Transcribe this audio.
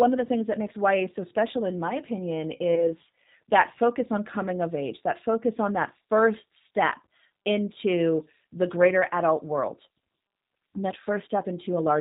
of the things that makes YA so special, in my opinion, is that focus on coming of age, that focus on that first step into the greater adult world, that first step into a larger